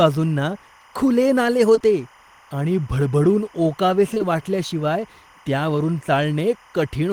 बाजूंना खुले नाले होते आणि भडभडून ओकावेसे वाटल्याशिवाय त्यावरून चालणे कठीण